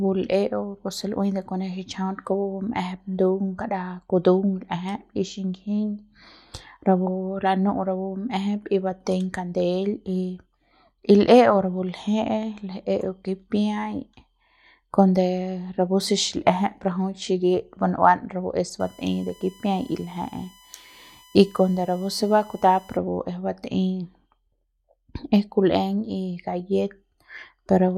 l'e'eu kupu se lu'ui kune xichjaut kupu bum'ejep ndung kara kutung l'eje y xingjinñ rapu lanu rapu bum'ejep y batei kandeil y y l'eu rapu lje'e l'e'eu kipiai kuande rapu se xil'ieje l'eje rajuik xikit ban'uan rapu es batei kipiai y lje'e y kuande rapu se ba kutap rapu es batei es kul'eng y gallet pero rapu